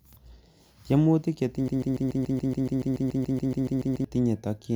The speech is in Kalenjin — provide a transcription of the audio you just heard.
Theimutik che tinye chetinye tokyin